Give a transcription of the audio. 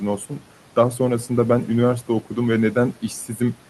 olsun. Daha sonrasında ben üniversite okudum ve neden işsizim